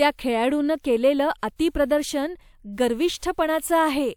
त्या खेळाडूनं केलेलं अतिप्रदर्शन गर्विष्ठपणाचं आहे.